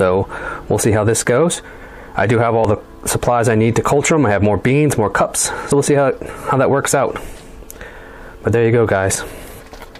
so we'll see how this goes. I do have all the supplies I need to culture them. I have more beans, more cups. So we'll see how, how that works out. But there you go, guys.